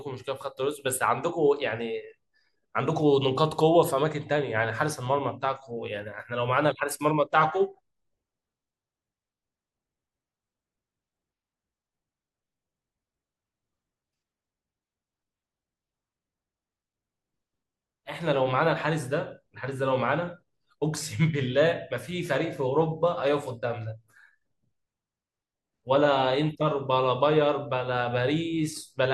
مشكله في خط الوسط بس عندكم يعني عندكم نقاط قوه في اماكن تانية يعني حارس المرمى بتاعكم يعني احنا لو معانا الحارس المرمى بتاعكم احنا لو معانا الحارس ده الحارس ده لو معانا اقسم بالله ما في فريق في اوروبا هيقف قدامنا ولا انتر بلا باير بلا باريس بلا